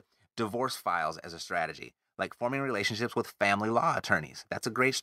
divorce files as a strategy, like forming relationships with family law attorneys. That's a great